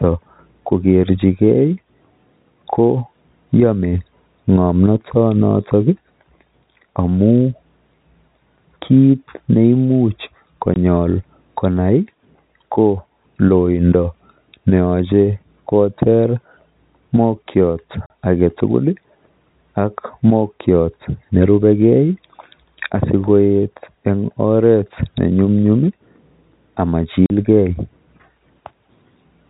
kogerchigee ko yome ngomnotot noton iih amuun kiit neimuch konyool konai ko loindo neoche kotoor nokyoot agetul iih ak nokyoot nerubegee asigoet en oret nemnyumnyum iih amachilgee.